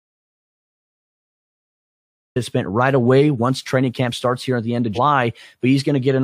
participant right away once training camp starts here at the end of July, but he's going to get an